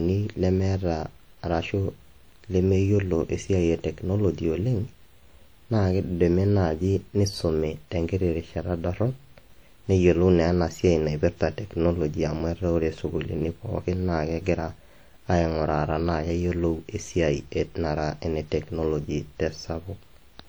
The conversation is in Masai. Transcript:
nemeata arashu lemeyiolo esiai ee technology oleng` naa keidimi naaji neisumi tenkiti rishata ndorop neyiolou naa ena siai naipiirta teknologia amu ore too sukulini pookin naa kegira aing`uraa tena keyiolo esiai nara ene technology sapuk